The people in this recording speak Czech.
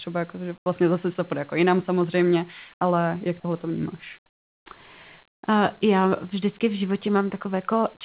třeba jako, že vlastně zase se půjde jako jinam samozřejmě, ale jak tohle to vnímáš? Já vždycky v životě mám takové jako